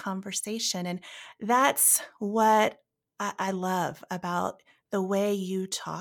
conversation and that's what I, I love about the way you talk